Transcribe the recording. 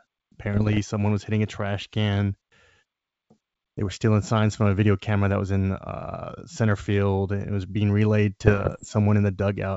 Apparently, someone was hitting a trash can. They were stealing signs from a video camera that was in uh, center field. It was being relayed to someone in the dugout,